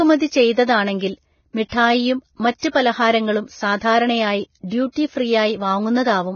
ഇറക്കുമതി ചെയ്തതാണെങ്കില്‍ മിഠായിയും മറ്റ് പലഹാരങ്ങളും സാധാരണയായി ഡ്യൂട്ടി ഫ്രീയായി വാങ്ങുന്നതാവും